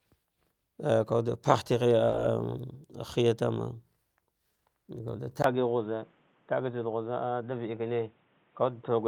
ayya kuis ude pashteghe hiya tama, zagaga tagi ghize tagitsawuɗe ghuze ah ɗse ghipe bma tikwe